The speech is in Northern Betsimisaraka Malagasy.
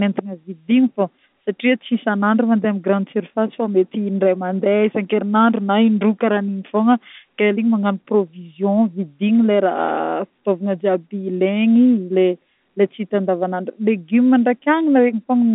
entagna vidigny fô satria tsy isanandro mandeha amin'ny grande surface fô mety in-dre mandeha isa-kerinandro na in-droa karan'igny fogna ke igny magnano provision vidigny le raha fitôvagna jiaby ilegny izy le tsy hita andavanandro, légume ndreky agnana regny fogna